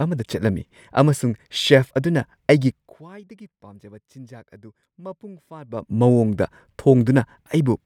ꯑꯃꯗ ꯆꯠꯂꯝꯃꯤ ꯑꯃꯁꯨꯡ ꯆꯦꯐ ꯑꯗꯨꯅ ꯑꯩꯒꯤ ꯈ꯭ꯋꯥꯏꯗꯒꯤ ꯄꯥꯝꯖꯕ ꯆꯤꯟꯖꯥꯛ ꯑꯗꯨ ꯃꯄꯨꯡ ꯐꯥꯕ ꯃꯑꯣꯡꯗ ꯊꯣꯡꯗꯨꯅ ꯑꯩꯕꯨ